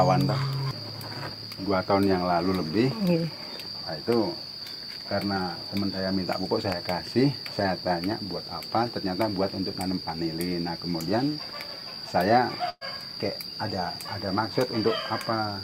kawan dah dua tahun yang lalu lebih. Okay. Iya. Nah, itu karena teman saya minta pupuk saya kasih, saya tanya buat apa, ternyata buat untuk nanam vanili. Nah kemudian saya kayak ada ada maksud untuk apa